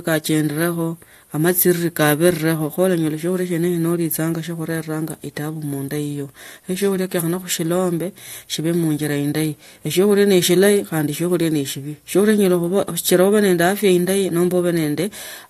kachende neko, amachiriri kabiereko kho onyala siokhulia siolichenge shikhurelanga etaabu munda ito kho echiokhulia kenyakhana khushilombe shibi muinjira indayi eshiokhula ne eshilai khande ushilombe nende asya indayi nomba ube nende